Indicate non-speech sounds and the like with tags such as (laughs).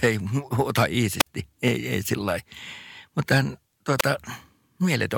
hei, (laughs) ota iisisti. Ei, ei sillä Mutta hän, tuota, mieletön